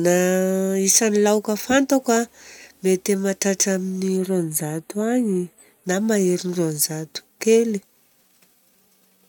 isan'ny laoka fantako a mety mahatratra amin'ny roanjato agny, na maherin'ny roanjato kely.